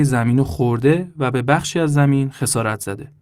زمین خورده و به بخشی از زمین خسارت زده